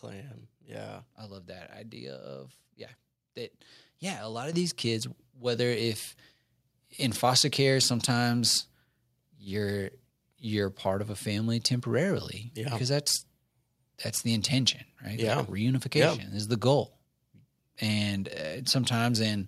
Clan. Yeah. I love that idea of yeah. That yeah, a lot of these kids whether if in foster care sometimes you're you're part of a family temporarily yeah. because that's that's the intention right yeah like reunification yeah. is the goal and uh, sometimes in